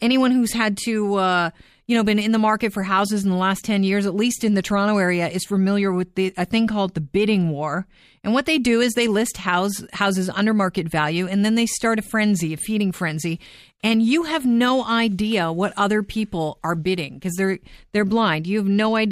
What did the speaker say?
anyone who's had to uh, you know, been in the market for houses in the last 10 years, at least in the Toronto area, is familiar with the, a thing called the bidding war. And what they do is they list house, houses under market value and then they start a frenzy, a feeding frenzy. And you have no idea what other people are bidding because they're, they're blind. You have no